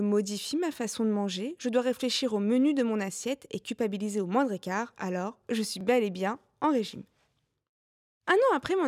modifie ma façon de manger, je dois réfléchir au menu de mon assiette et culpabiliser au moindre écart, alors je suis bel et bien en régime. Un an après mon